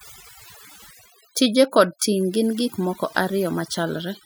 tije kod ting' gin gik moko ariyo machalre